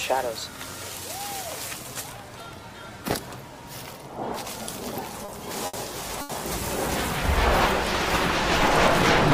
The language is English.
shadows.